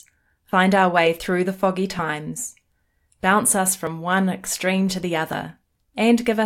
find our way through the foggy times, bounce us from one extreme to the other, and give